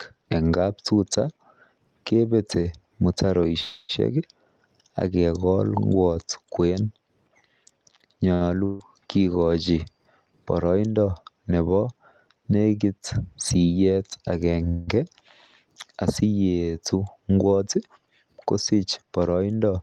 en kaptuta, kebet mutaroisiek ,akekol ngwot ngwen, nyolu kikochi boroindo ne bo nekit siyet agenge asiyeetu ngwot ii kosich boroindoo